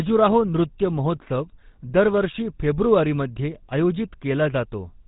खजुराहो नृत्य महोत्सव दरवर्षी फेब्रुवारीमध्ये आयोजित केला जातो.